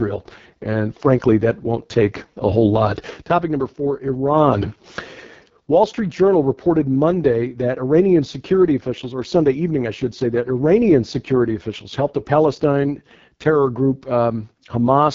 Israel. And frankly, that won't take a whole lot. Topic number four Iran. Wall Street Journal reported Monday that Iranian security officials, or Sunday evening, I should say, that Iranian security officials helped the Palestine terror group um, Hamas